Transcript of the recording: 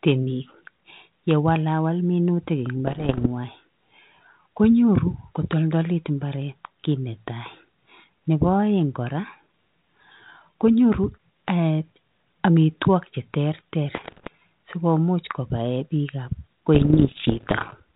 temik ye walawal minutik eng imbarengwai konyoru kotoldolit imbareet kiit ne tai, nebo aeng kora konyoru amitwokik che terter sikomuch kobae koinyin chito,